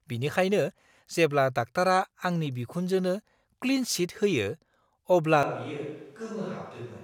बिनिखायनो जेब्ला डाक्टारा आंनि बिखुनजोनो क्लिन चिट होयो, अब्ला बियो गोमोहाबदोंमोन!